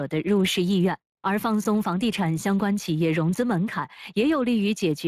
的入市意愿；而放松房地产相关企业融资门槛，也有利于解决